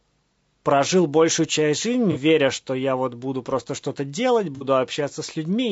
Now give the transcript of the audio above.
прожил большую часть жизни, веря, что я вот буду просто что-то делать, буду общаться с людьми,